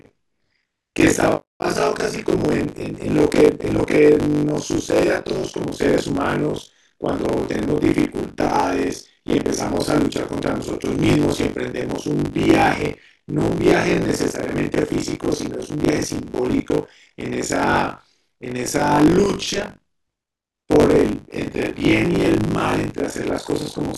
que estaba basado casi como en, en- en lo que, en lo que nos sucede a todos como seres humanos cuando tenemos dificultades y empezamos a luchar contra nosotros mismos y emprendemos un viaje, no un viaje necesariamente físico, sino es un viaje simbólico en esa, en esa lucha por el, entre el bien y el mal, entre hacer las cosas como